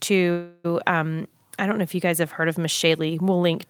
to, um, I don't know if you guys have heard of Meshali. We'll link